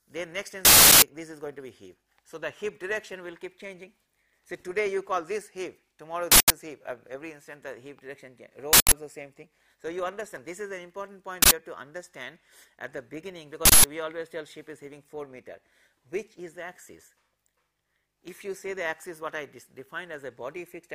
Then next instance eh, this is going to be heave. So, the heave direction will keep changing. So, today you call this heave, tomorrow this is heave, every instant the heave direction Roll also same thing. So, you understand this is an important point we have to understand at the beginning because we, we always tell ship is heaving 4 meter. Which is the axis? if you say the axis what I defined as a body fixed